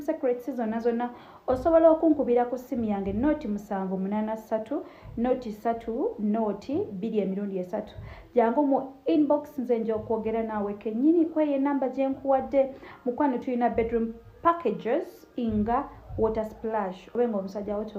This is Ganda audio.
secrets zonna zonna osobola okunkubira ku simu yange noti musanvu munana ssatu noti ssatu noti bbiri emirundi esatu jangu mu inbox nze nja okwogera naawe kenyini kweyo enamba gye nkuwadde mukwano tulina bedroom packages inga water splash obe nga omusajja wo